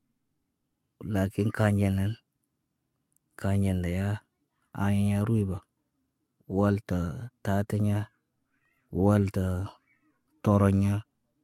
lakin kanɟe nan, kanɟe leya aaɲe ruyba. Wol tə taatiɲa, wol tə tooroɲa,